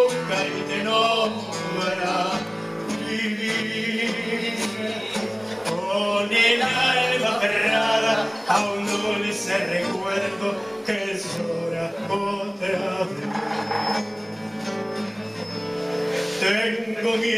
busca y te nombra. Vivir con el alma cerrada a un dulce recuerdo que llora otra vez tengo